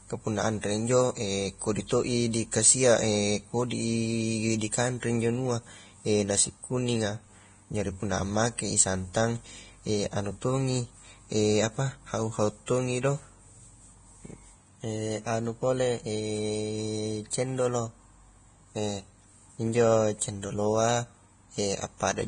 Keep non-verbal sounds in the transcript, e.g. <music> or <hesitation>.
ka punna anre injo <hesitation> kodi toi di kasia <hesitation> kodi i dikanre injo anua <hesitation> nasi kuninga, jari punna ammakei santang <hesitation> anu tongi <hesitation> apa hau-hau tongi do, <hesitation> anu pole <hesitation> cendolo <hesitation> injo cendoloa <hesitation> appadaji